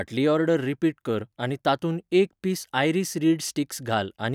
फाटली order repeat कर आनी तातूंत एक पीस आयरीस रीड स्टिक्स घाल आनी